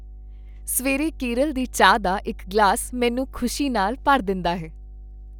ਸਵੇਰੇ ਕੇਰਲ ਦੀ ਚਾਹ ਦਾ ਇੱਕ ਗਲਾਸ ਮੈਨੂੰ ਖ਼ੁਸ਼ੀ ਨਾਲ ਭਰ ਦਿੰਦਾ ਹੈ।